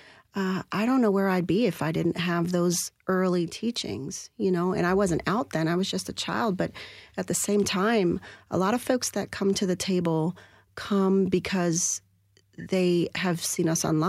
uh, I don't know where I'd be if I didn't have those early teachings, you know. And I wasn't out then, I was just a child. But at the same time, a lot of folks that come to the table come because they have seen us online,